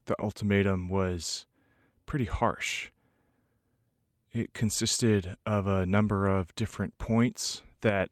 The ultimatum was pretty harsh. It consisted of a number of different points that